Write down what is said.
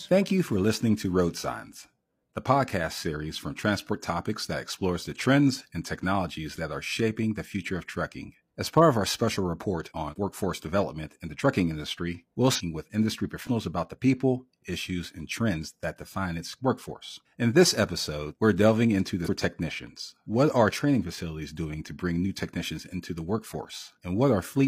Thank you for listening to Road Signs, the podcast series from Transport Topics that explores the trends and technologies that are shaping the future of trucking. As part of our special report on workforce development in the trucking industry, we'll speaking with industry professionals about the people, issues, and trends that define its workforce. In this episode, we're delving into the for technicians. What are training facilities doing to bring new technicians into the workforce? And what are fleets